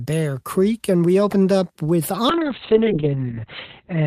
Bear Creek. And we opened up with Honor Finnegan